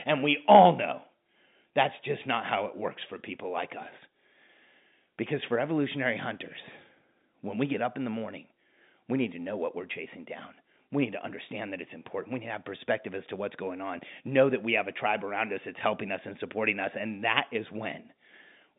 And we all know that's just not how it works for people like us. Because for evolutionary hunters, when we get up in the morning, we need to know what we're chasing down. We need to understand that it's important. We need to have perspective as to what's going on. Know that we have a tribe around us that's helping us and supporting us. And that is when